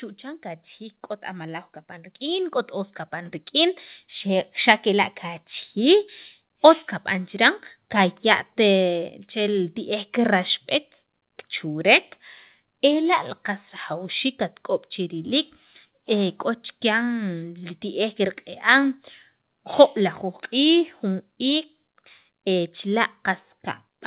xu' chan qas kachijij k'ot amalaw rik'in k'ot os kapan rik'in xe' kela' kachijij otz kab'an chiran kaya't che li ti'ej kiraxb'ek kichuwrek ela' qas rajawxiik katk'ob' che riliik e k'o chikyan li ti'ej kirq'i'an jo'lajuj q'iij jun iik' chila' qas kab'an